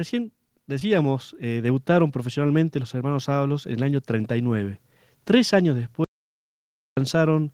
recién decíamos, eh, debutaron profesionalmente los hermanos Ábalos en el año 39. Tres años después alcanzaron